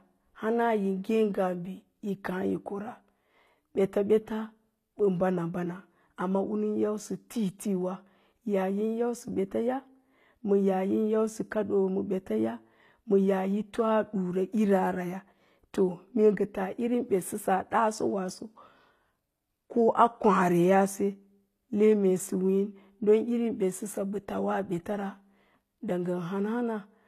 hana yi ngék ngaa bi yi káá yi kora. Beta-ɓets bə bana-bana amma unən yausə titííwa yaa yin yausə ɓetaya ma yaa yin yausə kaɗoo ma betaya ma yaa yi, toa ɗura'iraraya, to mee ka tas irin ɓetsasaya a daasowaaaso, ko a kwááreyaase le mee sə wíín don irin ɓetsasaya ɓə tauwa ɓetara, da ngən hán hə́na